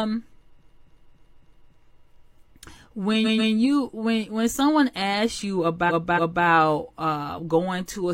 when you when when someone asks you about uh, going to a